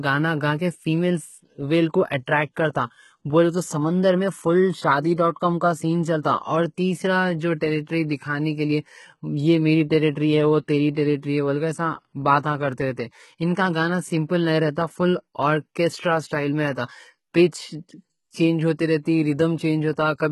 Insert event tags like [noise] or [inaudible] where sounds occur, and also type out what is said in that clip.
گانا گا کے [hesitation] فیمیل ویل کو اٹریکٹ کرتا، بولے تو سمندر میں فل شادی ڈاٹ کم کا سین چلتا۔ اور تیسرا، جو ٹیریٹری دکھانے کے لیے، یہ میری ٹیریٹری ہے وہ تیری ٹیریٹری ہے بولے تو ایسا باتاں کرتے رہتے۔ ان کا گانا سیمپل نئیں رہتا، فل آرکیسٹرا اسٹائل میں رہتا۔ [hesitation] پچ چینج ہوتی رہتی، ریدم چینج ہوتا، کبھی